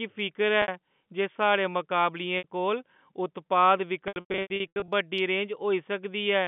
फिकर ऐ जे साढ़े मकाबलियें कोल उत्पाद विकल्पें दी इक बड्डी रेंज होई सकदी ऐ।